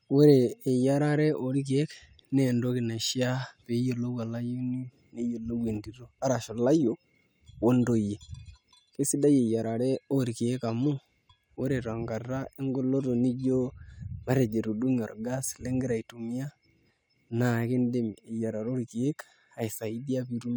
Ore eyiarare orkeek naa entoki naishiaa pee eyiolou olayioni neyiolou entito arashu ilayiok ontoyie sidai eyiarare orkeek amu ore tenkata engoloto nijio matejo etudung'e orgas lingira aitumia naa kiidim eyiarare orkeek aisaidia pee itum